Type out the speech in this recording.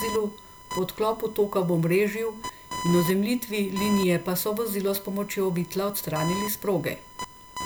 vozilu, po odklopu toka v omrežju in ozemljitvi linije pa so vozilo s pomočjo vitla odstranili s proge.